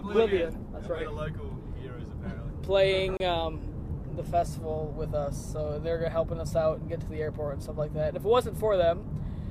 Oblivion. Oblivion. That's right. We're the local heroes apparently. Playing um, the festival with us, so they're helping us out and get to the airport and stuff like that. And if it wasn't for them,